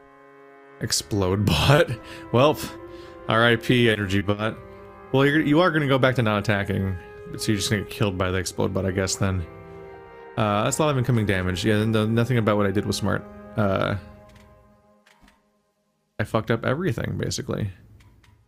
Explode bot. Well, RIP energy bot. Well, you're, you are going to go back to not attacking. So you're just going to get killed by the explode bot, I guess, then. Uh, that's a lot of incoming damage. Yeah, no, nothing about what I did was smart. Uh, I fucked up everything, basically.